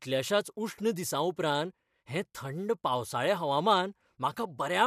कितल्याशाच उश्ण दिसां उपरांत, हें थंड पावसाळें हवामान म्हाका बऱ्या